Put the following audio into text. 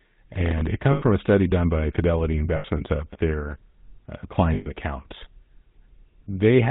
And it comes from a study done by Fidelity Investments of their uh, clients accounts they have